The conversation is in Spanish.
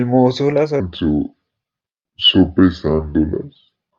mozo las alzó sopesándolas,